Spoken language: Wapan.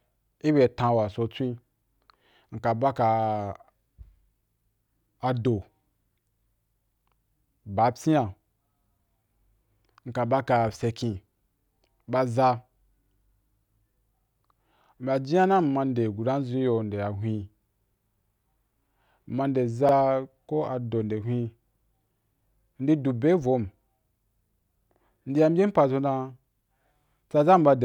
i bya tan wa so twen, mka ba ka ado o ba pyi’a, nka ba ka fyeken ba za’a nya jinya na mma nde guda azun i yo nde ya hwen, mma nde za’a ko adoo nde hwen ndi du be ivom, ndi ya mbyam pazun dan tsazam ba